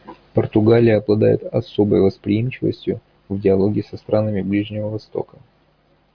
Португалия обладает особой восприимчивостью в диалоге со странами Ближнего Востока.